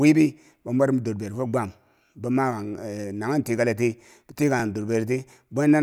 bwibi bimwerob dur ber fo gwam boma kan eh naghen tikalit tii be tii kan dor bero ti bwetana